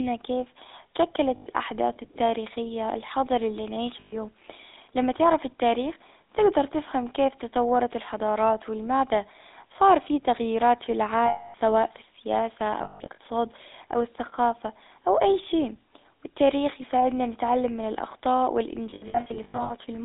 كيف شكلت الاحداث التاريخية الحاضر اللي نعيشه اليوم. لما تعرف التاريخ تجدر تفهم كيف تطورت الحضارات والماذا صار في تغييرات في العالم سواء في السياسة او الاقتصادي او الثقافة او اي شيء التاريخ يساعدنا نتعلم من الاخطاء والانجازات اللي صارت في